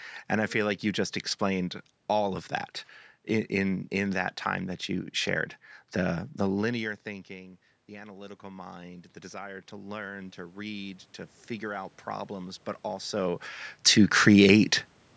And I feel like you just explained all of that in, in, in that time that you shared the, the linear thinking, the analytical mind, the desire to learn, to read, to figure out problems, but also to create